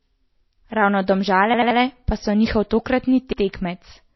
Ravno Domžale pa so njihov tokratni tekmec.